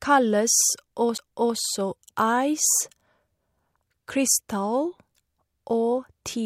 Kalles også ice, krystall og